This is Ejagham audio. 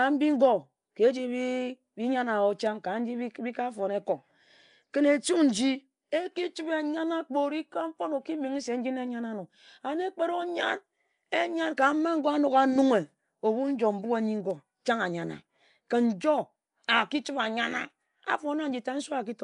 mbi-ngor, eji bi yan-na-oh, chang, ka mbi, mbi bi ka fon ekom. Kǝn etuk nji eki Chibe eyan na, ekpet oyan, ka man-gor anok anunghe, ohbu njom mbue nyi go chang a yan-na. Njor a ki chibe a yan-na. A for na nji tat nse-owah a ki